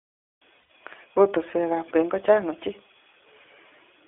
Kotoswe ab kenya ko chang ochei.